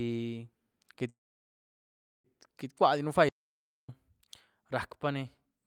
queity-queity icwuadiën fai rac'pani,